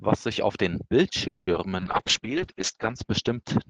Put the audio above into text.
was sich auf den Bildschirmen abspielt ist ganz bestimmt